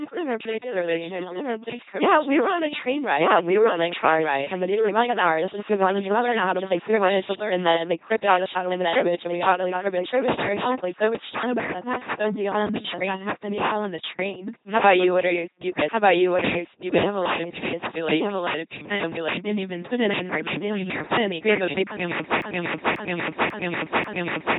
cribbage regularly. I've never played cribbage, I don't think. Yeah, we were on a train ride and we were playing cards, and somebody came up and asked us if we wanted to learn how to play cribbage. And then they taught us how to play cribbage, and we all played cribbage together. That's so fun that that happened to y'all on a train. Yeah. How about you? What are you, you guys playing these days? We have a lot of games that we like. And I didn't even put any card games on here, but we have a big family card